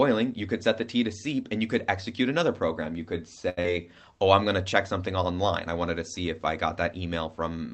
boiling, you could set the tea to seep and you could execute another program. You could say, oh, I'm going to check something online. I wanted to see if I got that email from